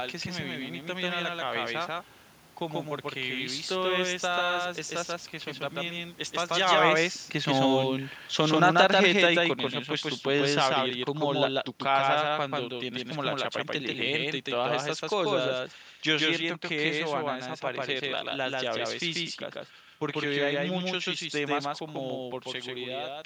que se me viene a mí también a la cabeza, como porque he visto estas, estas que son también, estas llaves que son, son una tarjeta y con eso pues tú puedes abrir como la, tu casa cuando tienes como la chapa inteligente y todas estas cosas. Yo siento que eso van a desaparecer, la- las llaves físicas. Porque hoy hay muchos sistemas como por seguridad,